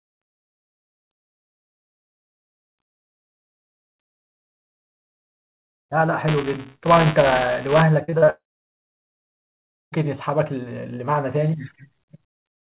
لا لا حلو جدا طبعا انت لوهلة كده ممكن يسحبك ل- لمعنى تاني